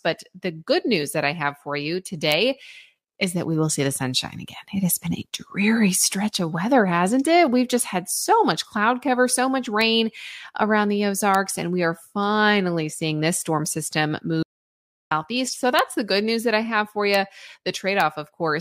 But the good news that I have for you today is that we will see the sunshine again. It has been a dreary stretch of weather, hasn't it? We've just had so much cloud cover, so much rain around the Ozarks, and we are finally seeing this storm system move southeast. So that's the good news that I have for you. The trade off, of course,